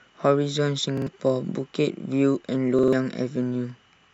Horizon Singapore Bukit View and Loyang Avenue